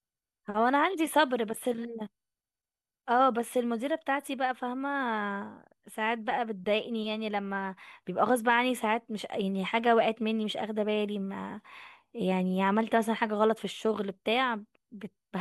هو انا عندي صبر بس ال... اه بس المديره بتاعتي بقى فاهمه ساعات بقى بتضايقني يعني لما بيبقى غصب عني ساعات مش يعني حاجه وقعت مني مش اخده بالي ما يعني عملت مثلا حاجة غلط في الشغل بتاع بتبهدلني